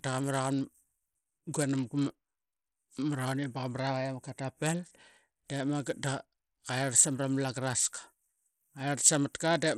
da qa maraqan guanamga ma Ronnie ba qa mara vait ama katapelki, dep mangat da qaiarlat samarama langraska. Qaiarlat samatka da